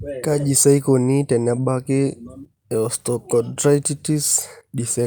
Kaji sa eikoni tenebaki eosteochondritis